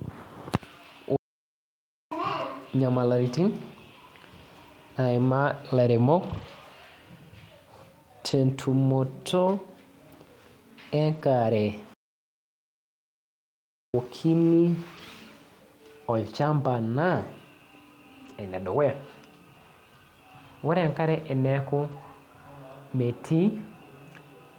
nyamalitin naimaa lairemok tentumoto enkare nabukokini olchamba na enedukuya na ore enkare teneaku metii